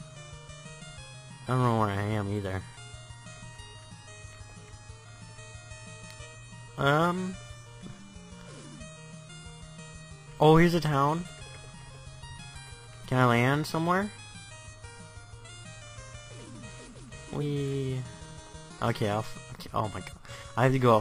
I don't know where I am either. Um. Oh, here's a town. Can I land somewhere? We. Okay, I'll. Okay, oh my god. I have to go